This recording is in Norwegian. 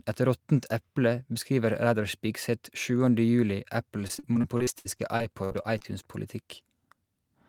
"Et råttent eple" beskriver Reidar Spigseth 7. juli Apples monopolistiske iPod- og iTunes-politikk.